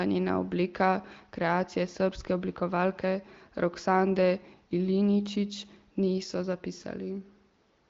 njena obleka, kreacija srbske oblikovalke Roksande Ilinčić, ni, so zapisali.